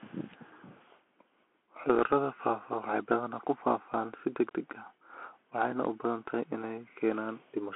Cudurada faafa waxay badanaa ku faafaan si degdeg ah waxayna u badan tahay inay keenaan dhimasho.